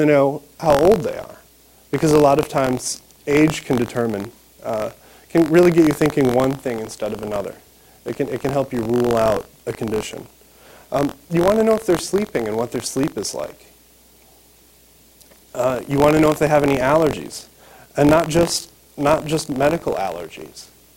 to know how old they are because a lot of times age can determine, uh, can really get you thinking one thing instead of another. It can, it can help you rule out a condition. Um, you want to know if they're sleeping and what their sleep is like. Uh, you want to know if they have any allergies, and not just, not just medical allergies.